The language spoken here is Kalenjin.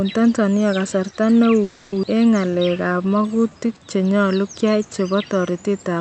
Tanzania kasarta neuy en ng'alek ab makutiik chenyalu kyai chebo toreteed